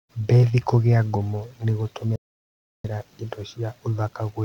Bethi kũgĩa ngumo nĩ gũtũmĩra indo cia ũthaka